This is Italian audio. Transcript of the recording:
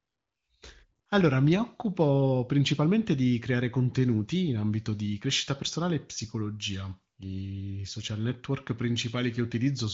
Allora, mi occupo principalmente di creare contenuti in ambito di crescita personale e psicologia. I social network principali che utilizzo